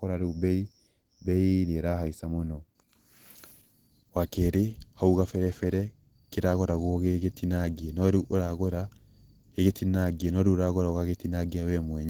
ũgakora rĩu mbei, mbei nĩ ĩrahaica mũno. Wa kerĩ hau kabere bere kĩragũragwo gĩgĩtinangie, no rĩu ũragũra gĩgĩtinangie, no rĩu ũragũra ũgagĩtinangia we